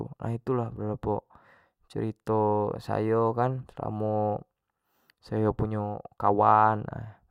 nah itu lah cerito sayo kan sayo punyo kawan